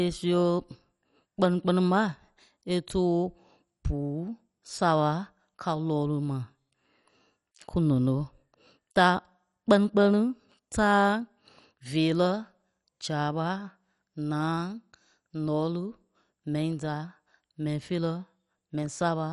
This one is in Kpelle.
siɣe kpɛ́ni kpɛni mâ é tóo buu saaɓa káo lɔ́ɔlu mâ. Kú nono. Tá- kpɛ́ni kpɛni Táaŋ Veerɛ Zaaɓa Ǹáaŋ Ǹɔɔlu Mɛi da Mɛi feerɛ Mɛi saaɓa